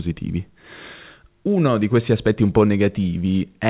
positivi. Uno di questi aspetti un po' negativi è